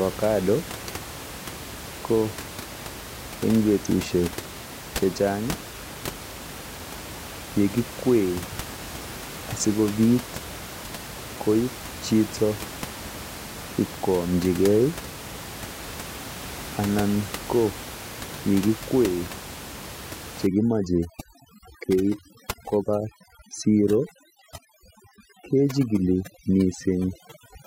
Ovakado ko en betushek chechang yekikowe asikopit koib chito ip koamchikee anan ko yekikwie chekimoche Keib koba siro kechikili mising